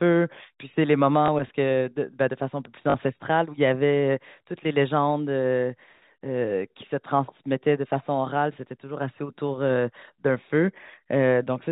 feu. Puis c'est les moments où est-ce que, de, ben, de façon un peu plus ancestrale, où il y avait euh, toutes les légendes euh, euh, qui se transmettaient de façon orale. C'était toujours assez autour euh, d'un feu. Euh, donc ça,